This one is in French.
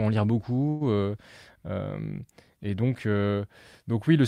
en lire beaucoup. euh, euh et donc, euh, donc oui, le